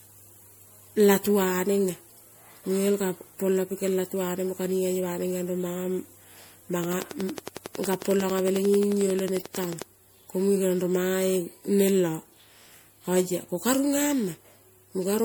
latuea nenge, munge gel gampolong pikellatuea neng mo kaningele baneng geniong rong manga, man manga gam polongabe le ngenge ngi oloneng tangea. Komunge ngeniong rong mangea neng lo oia ko ka ningama ngeniong